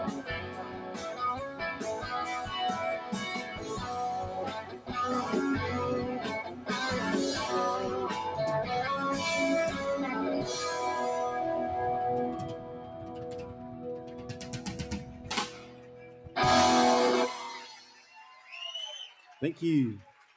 Thank you.